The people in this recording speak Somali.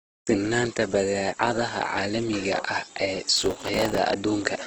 Siinta badeecadaha caalamiga ah ee suuqyada adduunka.